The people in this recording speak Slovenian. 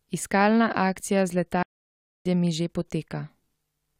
Iskalna akcija z letali ladjami že poteka.